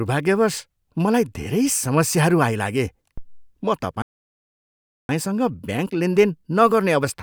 दुर्भाग्यवश मलाई धेरै समस्याहरू आइलागे म तपाईँसँग ब्याङ्क लेनदेन नगर्ने अवस्थामा